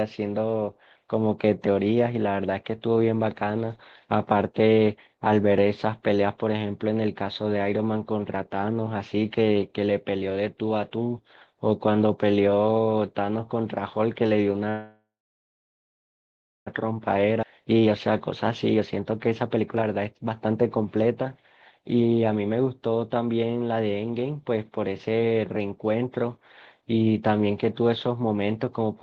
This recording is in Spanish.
haciendo como que teorías y la verdad es que estuvo bien bacana. Aparte, al ver esas peleas, por ejemplo, en el caso de Iron Man contra Thanos, así que, que le peleó de tú a tú, o cuando peleó Thanos contra Hulk, que le dio una trompaera Y, o sea, cosas así, yo siento que esa película, la verdad, es bastante completa. Y a mí me gustó también la de Endgame, pues por ese reencuentro. Y también que tuve esos momentos, como